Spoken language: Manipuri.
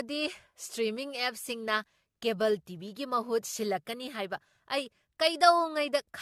ꯁ꯭ꯇ꯭ꯔꯤꯃꯤꯡ ꯑꯦꯞꯁꯤꯡꯅ ꯀꯦꯕꯜ ꯇꯤ.ꯚꯤ. ꯒꯤ ꯃꯍꯨꯠ ꯁꯤꯜꯂꯛꯀꯅꯤ ꯍꯥꯏꯕ ꯑꯩ ꯀꯩꯗꯧꯉꯩꯗ